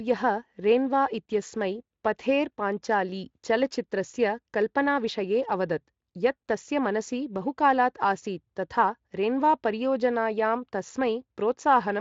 वर्यः रेन्वा इत्यस्मै पथेर् पाञ्चाली चलच्चित्रस्य कल्पनाविषये अवदत्, यत् तस्य मनसि बहुकालात् आसीत्, तथा रेन्वा परियोजनायां तस्मै प्रोत्साहनं